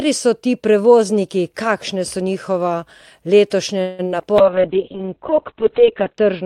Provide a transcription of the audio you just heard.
so to prevozniki, kakšne so njihove letošnje napovedi in kako poteka tržna